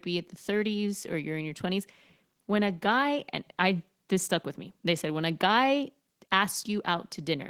be at the 30s or you're in your 20s, when a guy and I this stuck with me. They said when a guy asks you out to dinner,